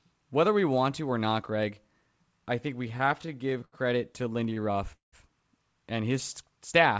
whether we want to or not, Greg, I think we have to give credit to Lindy Ruff and his staff,